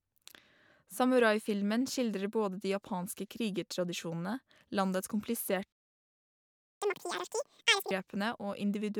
Samuraifilmen skildrer både de japanske krigertradisjonene, landets kompliserte makthierarki, æresbegrepene og individuelle